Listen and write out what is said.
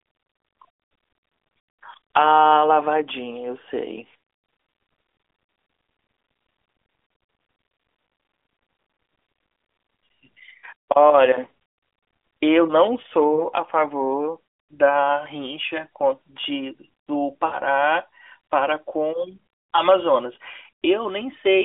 Ah, lavadinha, eu sei. Olha, Eu não sou a favor da rincha com- de, do Pará para com Amazonas. Eu nem sei,